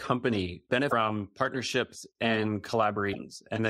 company benefit from partnerships and collaborations? And